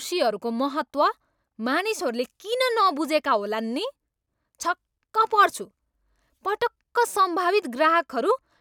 कुर्सीहरूको महत्त्व मानिसहरूले किन नबुझेका होलान् नि? छक्क पर्छु। पटक्क सम्भवित ग्राहकहरू